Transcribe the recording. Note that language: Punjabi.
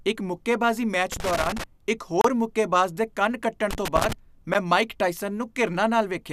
ਇੱਕ ਮੁੱਕੇਬਾਜ਼ੀ ਮੈਚ ਦੌਰਾਨ ਇੱਕ ਹੋਰ ਮੁੱਕੇਬਾਜ਼ ਦੇ ਕੰਨ ਕੱਟਣ ਤੋਂ ਬਾਅਦ ਮੈਂ ਮਾਈਕ ਟਾਇਸਨ ਨੂੰ ਘਿਰਣਾ ਨਾਲ ਵੇਖਿਆ।